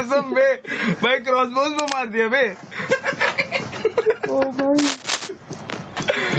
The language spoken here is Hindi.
कसम बे भाई क्रॉसबोस पे मार दिया बे